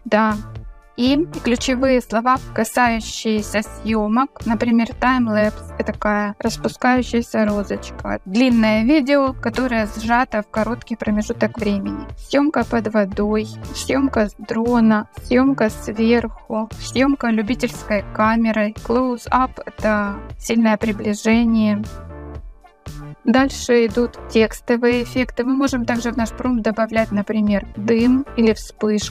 льда, и ключевые слова, касающиеся съемок, например, таймлэпс — это такая распускающаяся розочка. Длинное видео, которое сжато в короткий промежуток времени. Съемка под водой, съемка с дрона, съемка сверху, съемка любительской камерой. Close-up — это сильное приближение. Дальше идут текстовые эффекты. Мы можем также в наш промп добавлять, например, дым или вспышка,